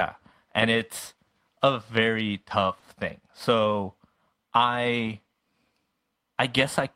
and it's a very tough thing. So, I, I guess I